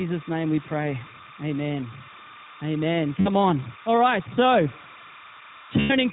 Jesus' name we pray. Amen. Amen. Come on. All right, so turning